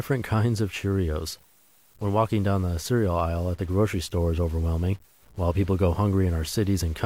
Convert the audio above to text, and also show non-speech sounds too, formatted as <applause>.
different <laughs> kinds of Cheerios. When walking down the cereal aisle at the grocery store is overwhelming, while people go hungry in our cities and